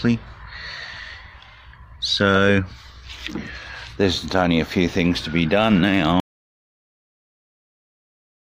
So there's only a few things to be done now.